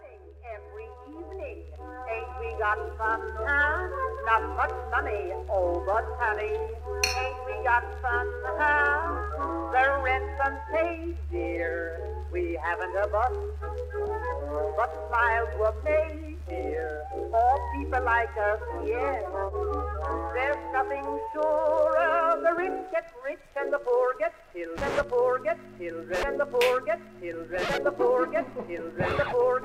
we got fun, huh? Not much money, oh, but honey, ain't we got fun, huh? The rent's unpaid, dear, we haven't a buck, but smiles were made, dear, for people like us, yes. There's nothing sure. the rich get rich and the poor get children, and the poor get children, and the poor get children, and the poor get children, and the poor